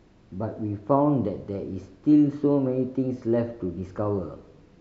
but we found that there is still so many things left to discover